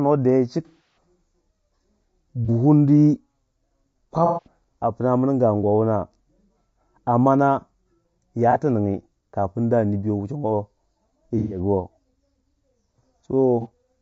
nuwa de chika buhundi kwap a pna mirgu anguwa wuna ammana ya tu ningi kapn da nibiyo wu chongo yi chegu wo, to